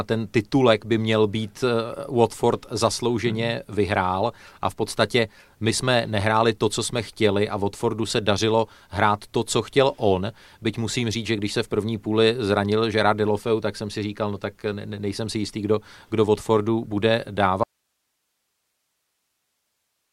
ten titulek by měl být eh, Watford zaslouženě hmm. vyhrál a v podstatě my jsme nehráli to, co jsme chtěli a Watfordu se dařilo hrát to, co chtěl on. Byť musím říct, že když se v první půli zranil Gerard Delofeu, tak jsem si říkal, no tak nejsem si jistý, kdo, kdo Watfordu bude dávat